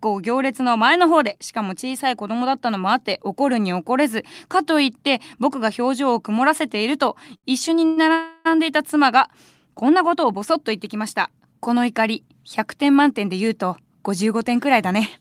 構行列の前の方でしかも小さい子供だったのもあって怒るに怒れずかといって僕が表情を曇らせていると一緒に並んでいた妻がこんなことをボソッと言ってきましたこの怒り100点満点で言うと55点くらいだね